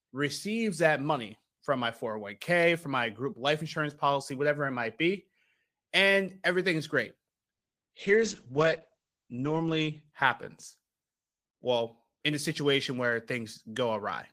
receives that money from my 401k, from my group life insurance policy, whatever it might be. And everything's great. Here's what normally happens. Well, in a situation where things go awry